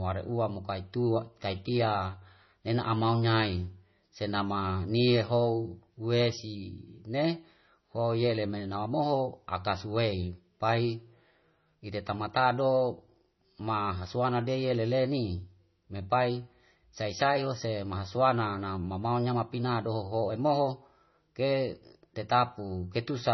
are uwa mo kaitia nena amau nyai senama niho wesi ne ho yele me namaho akasuwei. Pai ite tamata do ma hasuana de yelele ni, me pai sai sai yose mahasuana na mamau nya mapina do hoho emoho ke tetapu ketusa